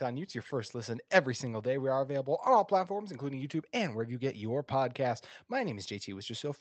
On Utes your first listen every single day. We are available on all platforms, including YouTube and wherever you get your podcast. My name is JT a